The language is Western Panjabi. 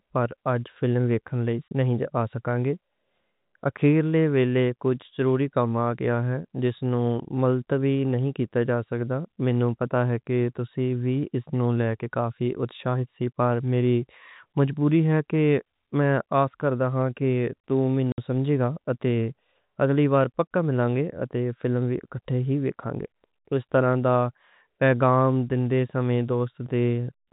پر آج فلم ویکھن لئی نئیں آ سکاں گی۔ اخیرلے ویلے کچھ ضروری کم آ گیا ہے جس نوں ملتوی وی نئیں کیتا جا سکدا۔ مینوں پتہ ہے کے تسی وی اس نوں لے کے کافی اتشاہت سی۔ میری مجبوری ہے، تے توں مینوں سمجھیں گا۔ اتے اگلی وار پکا ملیں گے اتے فلم وی اکٹھے ای ویکھاں گے۔ اس طرح دا پیغام دن دے سمیں دوست دے